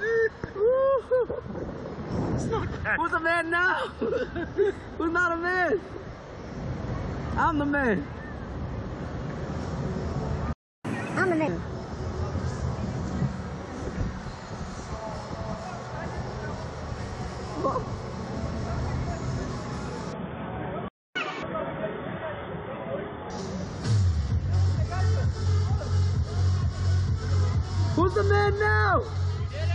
not, who's a man now? who's not a man? I'm the man. I'm the man. Who's the man now?